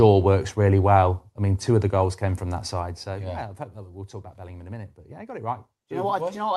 Shaw works really well. I mean, two of the goals came from that side. So yeah, yeah we'll talk about Bellingham in a minute. But yeah, he got it right. Do you know what? I, you know what